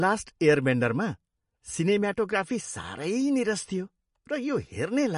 last Airbender मा cinematography सारै नीरस थियो र यो हेर्ने